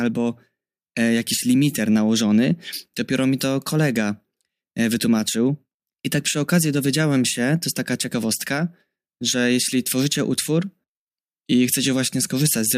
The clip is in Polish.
albo E, jakiś limiter nałożony. Dopiero mi to kolega e, wytłumaczył. I tak przy okazji dowiedziałem się, to jest taka ciekawostka, że jeśli tworzycie utwór i chcecie właśnie skorzystać z